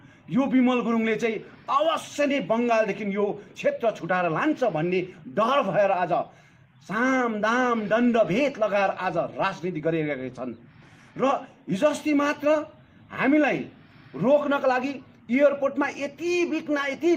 यो विमल गुरुङले चाहिँ अवश्य नै बङ्गालदेखि यो क्षेत्र छुटाएर लान्छ भन्ने डर भएर आज साम दाम दण्डभेद लगाएर आज राजनीति गरिरहेका छन् र हिजो मात्र हामीलाई रोक्नका लागि एयरपोर्टमा यति बिघ्न यति